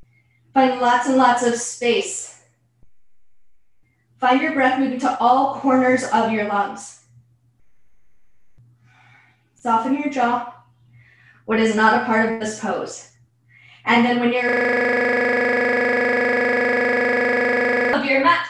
Find lots and lots of space. Find your breath moving to all corners of your lungs. Soften your jaw. What is not a part of this pose? And then when you're of your mat.